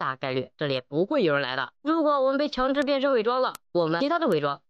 大概率这里不会有人来的。如果我们被强制变身伪装了，我们其他的伪装，